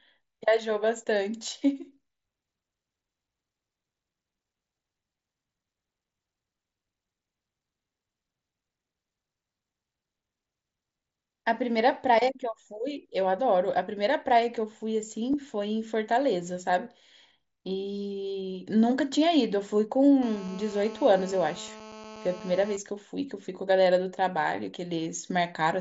viajou bastante. A primeira praia que eu fui, eu adoro. A primeira praia que eu fui assim foi em Fortaleza, sabe? E nunca tinha ido. Eu fui com 18 anos, eu acho. Foi a primeira vez que eu fui, que eu fui com a galera do trabalho, que eles marcaram